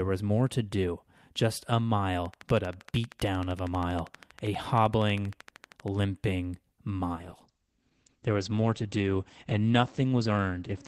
was more to do just a mile, but a beatdown of a mile, a hobbling, limping mile. There was more to do, and nothing was earned if the